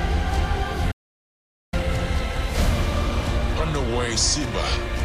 runaway Simba